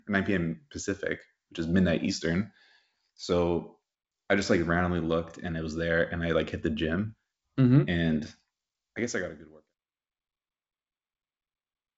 9 p.m. Pacific, which is midnight Eastern. So I just like randomly looked and it was there, and I like hit the gym, mm-hmm. and I guess I got a good workout in. I don't know. This album sucks, dude.